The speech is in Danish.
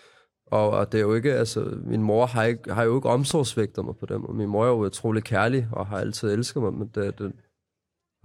og, og det er jo ikke, altså, min mor har, ikke, har jo ikke omsorgsvægtet mig på dem, og min mor er jo utrolig kærlig, og har altid elsket mig, men det, det